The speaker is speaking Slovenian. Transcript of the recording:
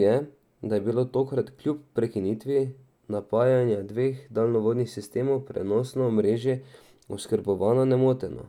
je, da je bilo tokrat kljub prekinitvi napajanja dveh daljnovodnih sistemov prenosno omrežje oskrbovano nemoteno.